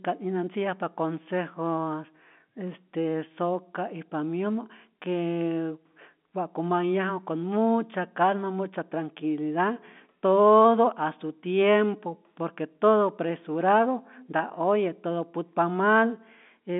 ka't'ijna ntziyajpa consejo este soka' y pamyomo', que wa'ku manhyaju con mucha calma, mucha tranquilida, todo a su tiempo, por que todo presurado nta oye, todo putpa mal,